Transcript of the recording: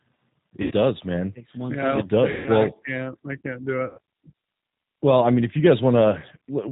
does, man. It, one, yeah, it does. well, I can't. I can't do it. Well, I mean, if you guys want to, we'll